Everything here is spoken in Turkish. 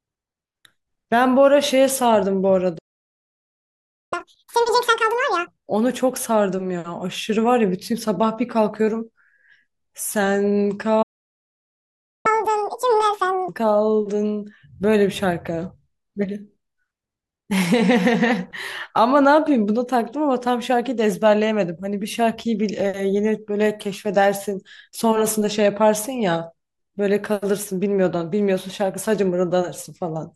Ben bu ara şeye sardım bu arada. Semih Cenk Sen Kaldın var ya. Onu çok sardım ya. Aşırı var ya bütün sabah bir kalkıyorum. Sen kaldın içimde sen kaldın. Böyle bir şarkı. Böyle. Ama ne yapayım bunu taktım ama tam şarkıyı da ezberleyemedim. Hani bir şarkıyı bil, e, yeni böyle keşfedersin sonrasında şey yaparsın ya böyle kalırsın bilmiyordan bilmiyorsun şarkı sadece mırıldanırsın falan.